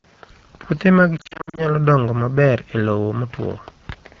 Puothe mag cham nyalo dongo maber e lowo motwo